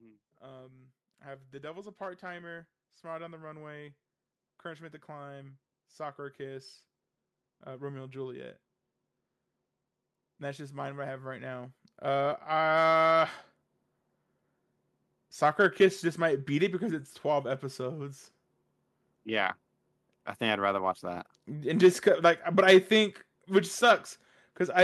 Mm-hmm. Um, I have The Devil's a Part Timer, Smart on the Runway, Crunchment to Climb, Soccer Kiss, uh, Romeo and Juliet. And that's just mine what I have right now. Uh, uh, Soccer Kiss just might beat it because it's 12 episodes. Yeah. I think I'd rather watch that. And just like, but I think which sucks because I